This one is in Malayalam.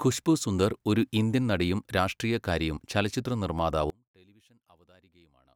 ഖുശ്ബു സുന്ദർ ഒരു ഇന്ത്യൻ നടിയും രാഷ്ട്രീയക്കാരിയും ചലച്ചിത്ര നിർമ്മാതാവും ടെലിവിഷൻ അവതാരകയുമാണ്.